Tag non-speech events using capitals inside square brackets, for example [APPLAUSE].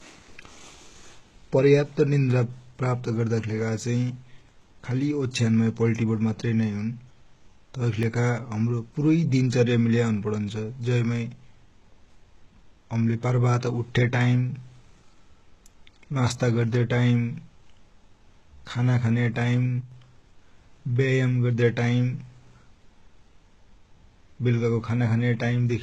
[NOISE] पर्याप्त निद्रा प्राप्त गद्दकीलेखा चाहि खाली ओच्छ्नमा पल्टिबटि मात्र नाइ हुन् । तैकी लेखा हमरो पुरै दिनचर्या मिल्या हुन पडुन्छ । जैमा हमले पर्भात उट्ठ्या टाइम, नास्ता गद्या टाइम, खाना खन्या टाइम, व्यायाम गद्या टाइम, वेलुकाको खाना खन्या टाइम देखि